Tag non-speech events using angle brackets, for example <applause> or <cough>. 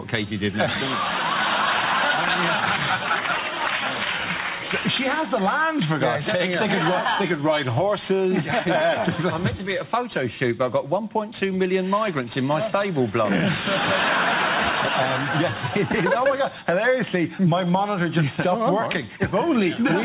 what Katie did next. <laughs> She has the land, for God's yeah, sake. They could, ride, they could ride horses. <laughs> Yeah, <laughs> I'm meant to be at a photo shoot, but I've got 1.2 million migrants in my stable, blood. <laughs> Um, yes, it is. Oh my God! Hilariously, my monitor just stopped oh, working. If only we